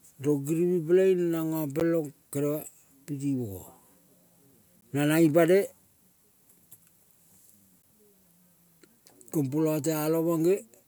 rong giriving peleng nang ngam pelong kenema piti mogo. Nanang ipane kompola tealong monge